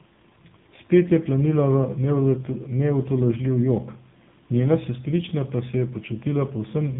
Spet je planila v neutolažljivi jok, njena sestrična pa se je počutila povsem